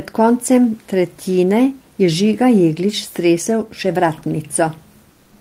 pred koncem tretjine je Žiga Jeglič stresel še vratnico.